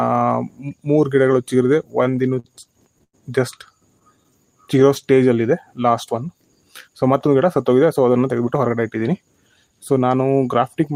ಮೂರು ಗಿಡಗಳು ಚಿಗುರಿದೆ ಒಂದಿನ ಜಸ್ಟ್ ಚಿಗಿರೋ ಸ್ಟೇಜಲ್ಲಿದೆ ಲಾಸ್ಟ್ ಒನ್ ಸೊ ಮತ್ತೊಂದು ಗಿಡ ಸತ್ತೋಗಿದೆ ಸೊ ಅದನ್ನು ತೆಗೆದುಬಿಟ್ಟು ಹೊರಗಡೆ ಇಟ್ಟಿದ್ದೀನಿ ಸೊ ನಾನು ಗ್ರಾಫ್ಟಿಂಗ್